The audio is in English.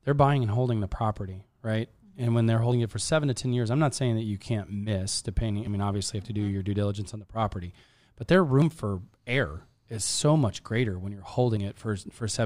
they're buying and holding the property, right? and when they're holding it for seven to ten years, I'm not saying that you can't miss. Depending, mean, obviously, you have to do mm-hmm. your due diligence on the property, but their room for error is so much greater when you're holding it for for seven